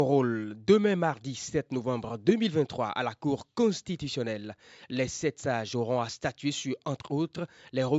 rôle demain mardi 7 novembre 2023 à la Cour constitutionnelle. Les sept sages auront à statuer sur, entre autres, les